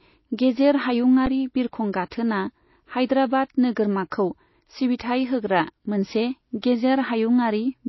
गेजेर हायुंआरि बिरखं गाथोना हाइद्राबाद नोगोरमाखौ सिबिथाय होग्रा मोनसे गेजेर हायुंआरि